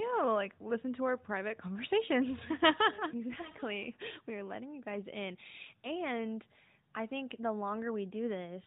know, like listen to our private conversations. exactly. We are letting you guys in. And I think the longer we do this,